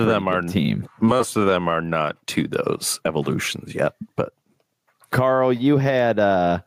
them are team. Most of them are not to those evolutions yet, but Carl, you had uh